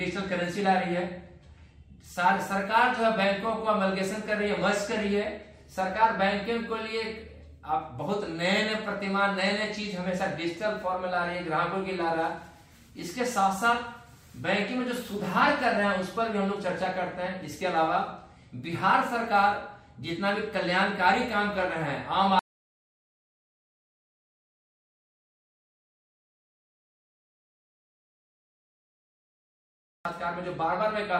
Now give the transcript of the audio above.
digital currency ला रही है सरकार जो है बैंकों को अमलगेशन कर रही है मर्ज कर रही है सरकार बैंकिंग के लिए आप बहुत नए नए प्रतिमा नए नए चीज हमेशा डिजिटल फॉर्म में ला रही है ग्राहकों की ला रहा है इसके साथ साथ बैंकिंग में जो सुधार कर रहे हैं उस पर भी हम लोग चर्चा करते हैं इसके अलावा बिहार सरकार जितना भी कल्याणकारी काम कर रहे हैं आम साक्षात्कार में जो बार बार मैं